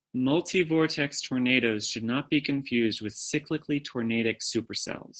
Multivortex tornadoes should not be confused with cyclically tornadic supercells.